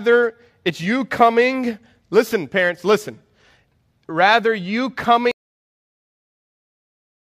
rather it's you coming. Listen, parents, listen. Rather, you coming